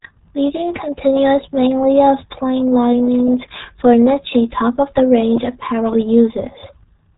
Weaving continues mainly of plain linens for niche, top of the range, apparel uses.